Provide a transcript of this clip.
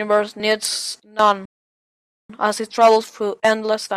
universe needs none as it travels through endless